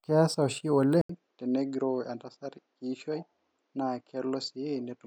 keesa oshi oleng tenegiroo entasat kiishoi naa kelo sii netum